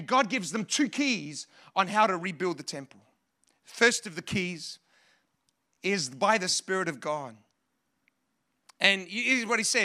God gives them two keys on how to rebuild the temple. First of the keys is by the Spirit of God. And here's what he says